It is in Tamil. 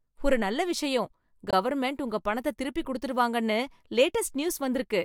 ஒரு நல்ல விஷயம். கவர்ன்மென்ட் உங்க பணத்த திருப்பிக் குடுத்துடுவாங்கன்னு லேட்டஸ்ட் நியூஸ் வந்திருக்கு